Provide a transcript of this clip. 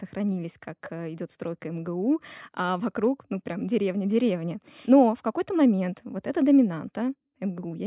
сохранились, как э, идет стройка МГУ, а вокруг, ну прям деревня-деревня. Но в какой-то момент вот эта доминанта МГУ, я